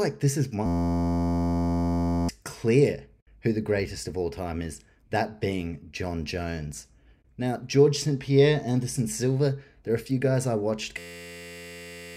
like this is one clear who the greatest of all time is, that being John Jones. Now, George St. Pierre, Anderson Silva, there are a few guys I watched